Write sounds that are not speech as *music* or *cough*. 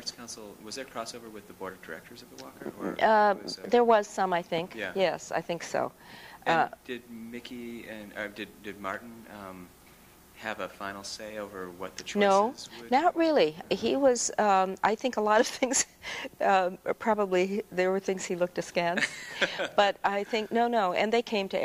Arts Council, was there crossover with the board of directors of the Walker? Uh, was there was some, I think. Yeah. Yes, I think so. And uh, did Mickey and, uh, did, did Martin, um, have a final say over what the choices No, would? not really. He was, um, I think a lot of *laughs* things, um, probably there were things he looked askance, *laughs* but I think, no, no, and they came to